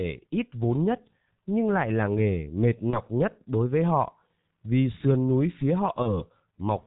ít vốn nhất, nhưng lại là nghề mệt nhọc nhất đối với họ, vì sườn núi phía họ ở mọc